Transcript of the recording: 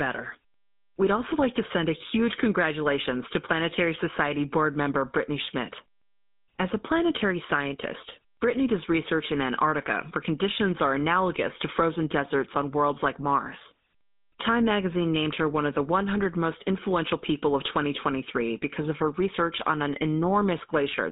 better. We'd also like to send a huge congratulations to Planetary Society board member Britney Schmidt. As a planetary scientist, Britney does research in Antarctica, where conditions are analogous to frozen deserts on worlds like Mars. Time magazine named her one of the 100 most influential people of 2023 because of her research on an enormous glacier